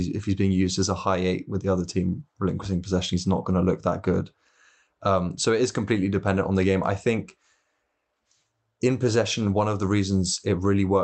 he's being used as a high eight with the other team relinquishing possession, he's not going to look that good. Um, so it is completely dependent on the game. I think in possession, one of the reasons it really worked